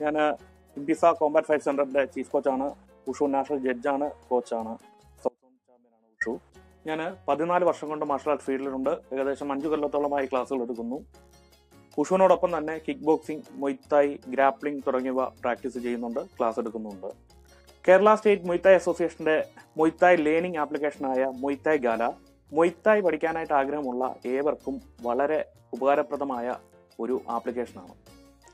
ഞാൻ ഇംപിസ combat five സെൻറ്ററിൻ്റെ ചീഫ് കോച്ചാണ് ഉഷു നാഷണൽ ജഡ്ജാണ് കോച്ചാണ് സൗത്ത് ഉഷു ഞാൻ പതിനാല് വർഷം കൊണ്ട് മാർഷൽ ആർട്ട് ഫീൽഡിലുണ്ട് ഏകദേശം അഞ്ച് കൊല്ലത്തോളമായി ക്ലാസ്സുകൾ എടുക്കുന്നു ഉഷുവിനോടൊപ്പം തന്നെ കിക്ക് ബോക്സിംഗ് മൊയ്ത്തായി ഗ്രാപ്ലിംഗ് തുടങ്ങിയവ പ്രാക്ടീസ് ചെയ്യുന്നുണ്ട് ക്ലാസ് എടുക്കുന്നുണ്ട് കേരള സ്റ്റേറ്റ് മൊയ്ത്തായ് അസോസിയേഷൻ്റെ മൊയ്ത്തായ് ലേണിംഗ് ആപ്ലിക്കേഷനായ മൊയ്ത്തായ് ഗാല മൊയ്ത്തായ് പഠിക്കാനായിട്ട് ആഗ്രഹമുള്ള ഏവർക്കും വളരെ ഉപകാരപ്രദമായ ഒരു ആപ്ലിക്കേഷനാണ്